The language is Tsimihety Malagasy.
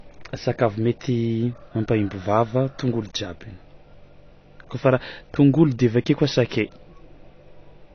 Sakafo mety mampahimbo vava tongolo jiaby kaofa raha tongolo de avy ake koa sakay.